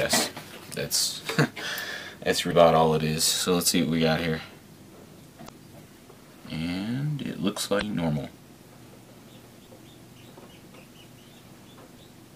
guess. That's that's about all it is. So let's see what we got here. And it looks like normal.